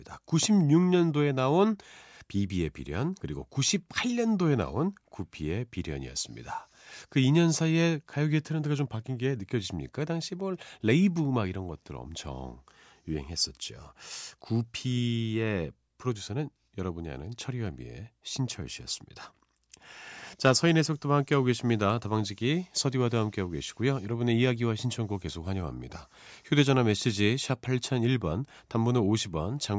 96년도에 나온 비비의 비련, 그리고 98년도에 나온 구피의 비련이었습니다. 그 2년 사이에 가요계 트렌드가 좀 바뀐 게 느껴지십니까? 당시 뭘 뭐 레이브 음악 이런 것들 엄청 유행했었죠. 구피의 프로듀서는 여러분이 아는 철이와 미의 신철 씨였습니다. 자, 서인의 속도와 함께하고 계십니다. 다방지기 서디와도 함께하고 계시고요. 여러분의 이야기와 신청곡 계속 환영합니다. 휴대전화 메시지 샵 8001번, 단문은 50원,